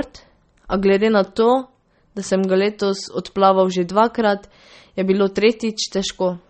a glede na to, da sem ga letos odplaval že dvakrat, je bilo tretjič težko.